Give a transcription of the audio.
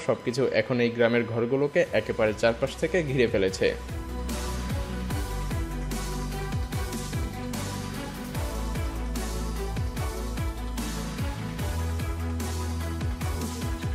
সবকিছু এখন এই গ্রামের ঘরগুলোকে একেবারে চারপাশ থেকে ঘিরে ফেলেছে